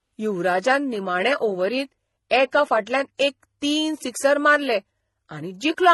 युवराजान निमाणे ओव्हरींत एका फाटल्यान एक तीन सिक्सर मारले आनी जिखलो